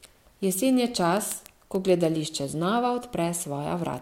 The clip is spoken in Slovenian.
Jesen je čas, ko gledališče znova odpre svoja